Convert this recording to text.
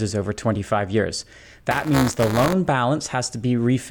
over 25 years. That means the loan balance has to be refinanced